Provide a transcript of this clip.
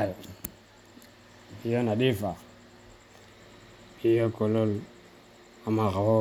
biyo nadiif ah biyo kulul ama qabow